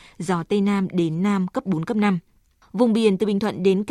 gió Tây Nam đến Nam cấp 4, cấp 5. Vùng biển từ Bình Thuận đến Cà